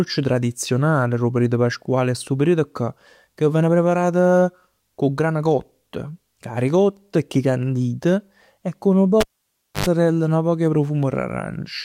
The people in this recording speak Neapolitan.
dolce tradizional d' 'o periodo pasquale, è 'e stu periodo cà, ca ven preparat cu 'o gran cott, cu 'a ricott e cu 'e candit e cu nu poc scorzatell, nu poc 'e profum d'arancia.